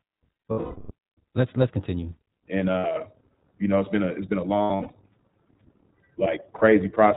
let's let's continue. And uh, you know, it's been a it's been a long, like crazy